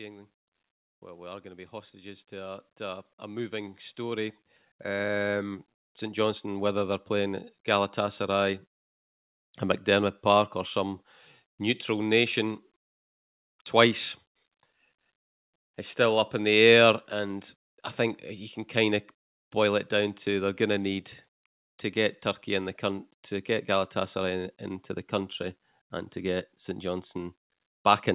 being, well, we are going to be hostages to a, to a moving story. Um, St Johnstone, whether they're playing Galatasaray, at McDiarmid Park, or some neutral nation, twice, is still up in the air. And I think you can kind of boil it down to they're going to need to get Turkey in the con- to get Galatasaray in, into the country and to get St Johnstone back